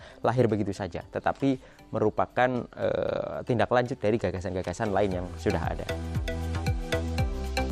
lahir begitu saja, tetapi merupakan e, tindak lanjut dari gagasan-gagasan lain yang sudah ada.